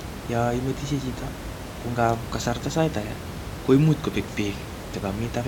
yoimwetishie chito, ko ngap kasarta sait age, koimuch kobek beek che kami tapit.